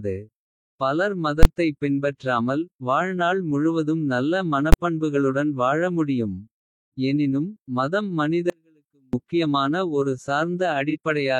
பலர் மதத்தை பின்பற்றாமல். வாழ்நாள் முழுவதும் நல்ல மனப்பண்புகளுடன் வாழ முடியும். எனினும் மதம் மனிதர்களுக்கு முக்கியமான ஒரு. சார்ந்த அடிப்படையாக